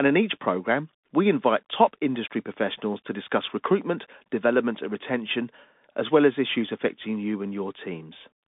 and in each programme, we invite top industry professionals to discuss recruitment, development, and retention, as well as issues affecting you and your teams.